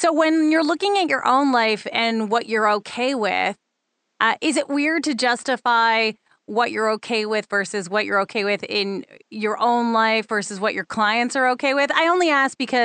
So when you're looking at your own life and what you're okay with, uh, is it weird to justify what you're okay with versus what you're okay with in your own life versus what your clients are okay with. I only ask because